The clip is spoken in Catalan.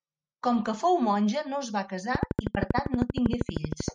Com que fou monja no es va casar i per tant no tingué fills.